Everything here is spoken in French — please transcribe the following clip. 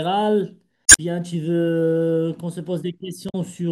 générales bien tu veux qu'on se pose des questions sur